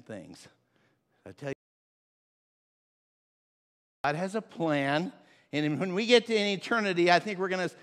things. I tell God has a plan. And when we get to an eternity, I think we're going to